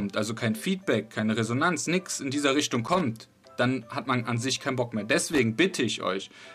also kein Feedback, keine Resonanz, nichts in dieser Richtung kommt, dann hat man an sich keinen Bock mehr. Deswegen bitte ich euch,